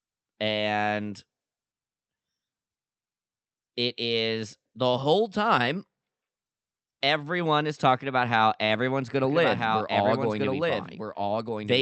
and it is the whole time everyone is talking about how everyone's going to live. We're all going to be fine. They could